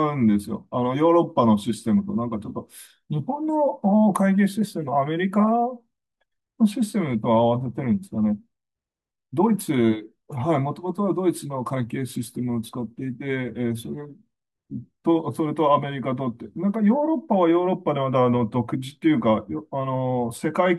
うんですよ。あの、ヨーロッパのシステムと、なんかちょっと、日本のお会計システム、アメリカのシステムと合わせてるんですよね。ドイツ、はい、もともとはドイツの会計システムを使っていて、えーそれと、それとアメリカとって、なんかヨーロッパはヨーロッパでまだあの、独自っていうか、よあの、世界